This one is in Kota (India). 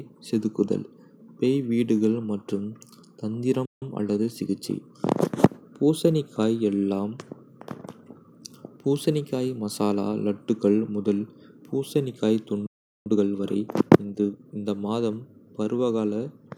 செதுக்குதல், பேய் வீடுகள் மற்றும் தந்திரம் அல்லது சிகிச்சை. பூசணிக்காய் எல்லாம் - பூசணிக்காய் மசாலா லட்டுகள் முதல் பூசணிக்காய் துண்டுகள் வரை, இந்த மாதம் பருவகால